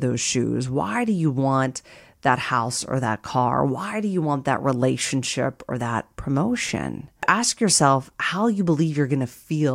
those shoes? Why do you want that house or that car? Why do you want that relationship or that promotion? Ask yourself how you believe you're going to feel